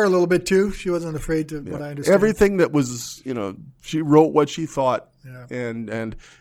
a little bit too. She wasn't afraid to. Yeah. What I understand, everything that was, you know, she wrote what she thought, yeah. and and